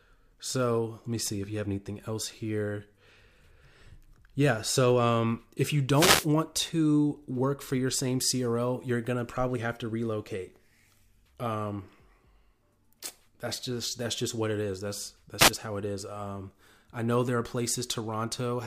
So let me see if you have anything else here. Yeah, so um, if you don't want to work for your same CRO, you're gonna probably have to relocate. Um, that's just that's just what it is. That's that's just how it is. Um, I know there are places. Toronto